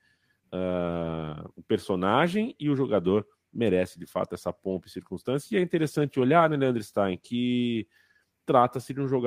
uh, o personagem e o jogador merece, de fato, essa pompa e circunstância. E é interessante olhar, né, Leandro Stein, que trata-se de um